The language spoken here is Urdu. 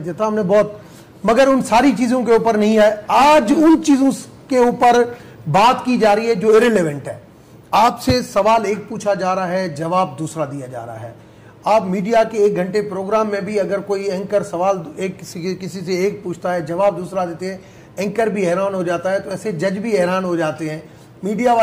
دیا تھا ہم نے بہت مگر ان ساری چیزوں کے اوپر نہیں ہے آج ان چیزوں کے اوپر بات کی جا رہی ہے جو ایریلیونٹ ہے آپ سے سوال ایک پوچھا جا رہا ہے جواب دوسرا دیا جا رہا ہے آپ میڈیا کے ایک گھنٹے پروگرام میں بھی اگر کوئی اینکر سوال ایک کسی کسی سے ایک پوچھتا ہے جواب دوسرا دیتے ہیں اینکر بھی حیران ہو جاتا ہے تو ایسے جج بھی حیران ہو جاتے ہیں میڈیا